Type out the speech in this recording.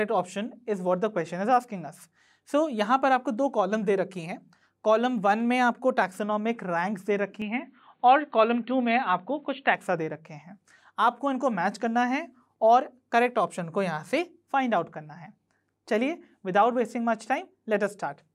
correct option is what the question is asking us so यहाँ पर आपको दो कॉलम दे रखी हैं कॉलम वन में आपको टैक्सोनॉमिक रैंक्स दे रखी हैं और कॉलम टू में आपको कुछ टैक्सा दे रखे हैं आपको इनको मैच करना है और करेक्ट ऑप्शन को यहाँ से फाइंड आउट करना है चलिए without wasting much time let us start